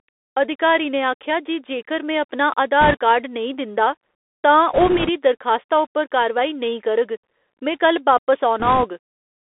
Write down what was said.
अधिकारी ने आखेआ जे जेकर में अपना आधार कार्ड नेईं दिंदा, तां ओह् मेरी दरखास्ता उप्पर कारवाई नेईं करग। में कल्ल बापस औना होग।